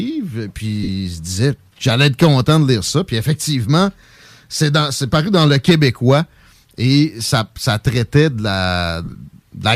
puis il se disait j'allais être content de lire ça. Puis effectivement, c'est paru dans le Québécois et ça, traitait de la, la